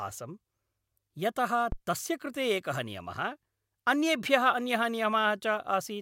आसं, यतः तस्य कृते एकः नियमः, अन्येभ्यः अन्यः नियमः च आसीत्।